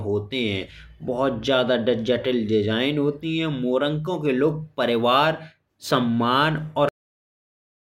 होते हैं बहुत ज़्यादा जटिल डिज़ाइन होती हैं। मोरक्को के लोग परिवार मान और